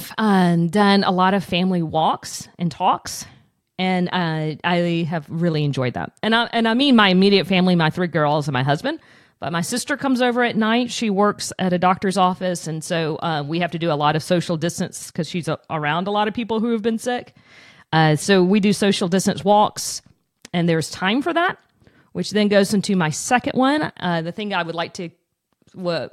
um, done a lot of family walks and talks, and uh, I have really enjoyed that. And I and I mean my immediate family, my three girls, and my husband. But my sister comes over at night. She works at a doctor's office, and so uh, we have to do a lot of social distance because she's a- around a lot of people who have been sick. Uh, so we do social distance walks, and there's time for that, which then goes into my second one. Uh, the thing I would like to w-